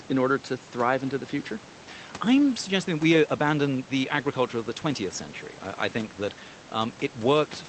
in order to thrive into the future? I'm suggesting we uh, abandon the agriculture of the 20th century. I, I think that um, it worked